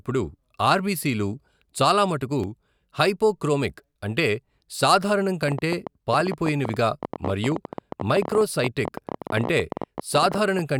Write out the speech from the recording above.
ఆర్బిసిలు చాలామటుకు హైపోక్రోమిక్ అంటే సాధారణం కంటే పాలిపోయినవిగా మరియు మైక్రోసైటిక్ అంటే సాధారణం